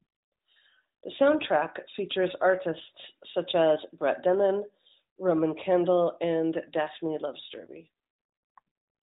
The soundtrack features artists such as Brett Dennen, Roman Candle and Daphne Loves Derby.